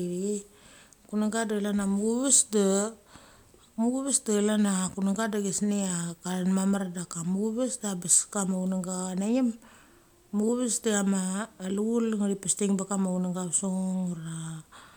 ithikai. Kunangga de chlan a muchaves muchaves de chlan a kunga de chesnecha cha then mamar. Daka muchaves da bes kama chunangga chananim. Muchaves de chama luchul ngthi pes ding pa kama chunangga a va saung ura,